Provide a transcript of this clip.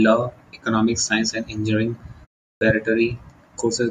Law, Economic Sciences and Engineering Preparatory Courses were